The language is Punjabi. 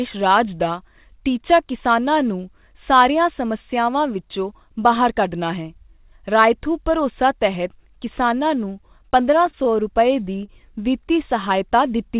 ਰਾਜ ਦਾ ਟੀਚਾ ਕਿਸਾਨਾਂ ਨੂੰ ਸਾਰੀਆਂ ਸਮੱਸਿਆਵਾਂ ਵਿੱਚੋਂ ਬਾਹਰ ਕੱਢਣਾ ਹੈ ਰਾਏਥੂ ਭਰੋਸਾ ਤਹਿਤ ਕਿਸਾਨਾਂ ਨੂੰ ਪੰਦਰਾਂ ਸੌ ਰੁਪਏ ਦੀ ਵਿੱਤੀ ਸਹਾਇਤਾ ਦਿੱਤੀ